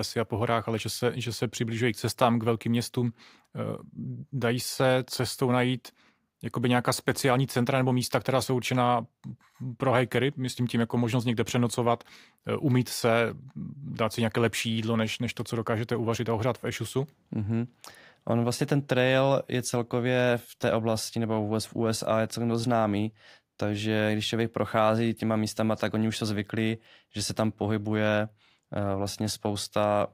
lesy a po horách, ale že se, že se přibližuje k cestám, k velkým městům. Eh, dají se cestou najít jakoby nějaká speciální centra nebo místa, která jsou určená pro hikery, myslím tím jako možnost někde přenocovat, eh, umít se, dát si nějaké lepší jídlo, než, než to, co dokážete uvařit a ohřát v Ešusu. Mm-hmm. On vlastně ten trail je celkově v té oblasti nebo v USA je celkem známý. Takže když člověk prochází těma místama, tak oni už se zvykli, že se tam pohybuje eh, vlastně spousta